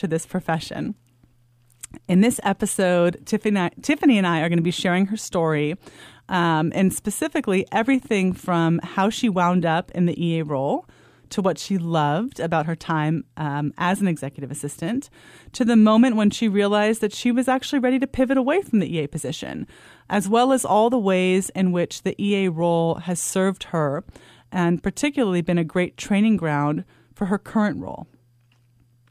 to this profession. In this episode, Tiffany, Tiffany and I are going to be sharing her story um, and specifically everything from how she wound up in the EA role to what she loved about her time um, as an executive assistant, to the moment when she realized that she was actually ready to pivot away from the EA position, as well as all the ways in which the EA role has served her and particularly been a great training ground for her current role.